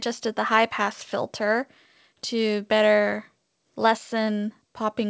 adjusted the high pass filter to better lessen popping